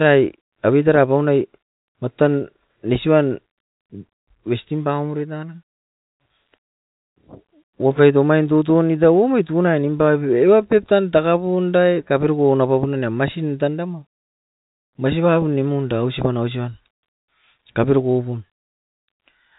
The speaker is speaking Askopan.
abitara paunai matan nesuan westen paumoritan wopait omain tutun oit ta omain tunai nimpapiu eva pep tan taka pundai kapiroko ouna papunina masin tandan, masipapun nimun tan austan aisa, kapiroko upu.